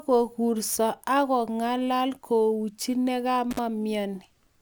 kakurso akongalal kouchi ne kamaimyani